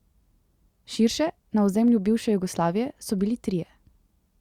Širše, na ozemlju bivše Jugoslavije, so bili trije.